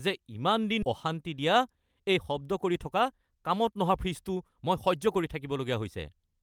যে ইমান দিন অশান্তি দিয়া এই শব্দ কৰি থকা, কামত নহা ফ্ৰিজটো মই সহ্য কৰি থাকিবলগীয়া হৈছে।